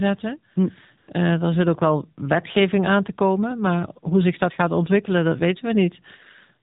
inzetten. Hm. Uh, eh, er zit ook wel wetgeving aan te komen, maar hoe zich dat gaat ontwikkelen, dat weten we niet.